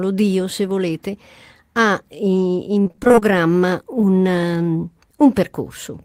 Dio se volete, ha in, in programma un un percorso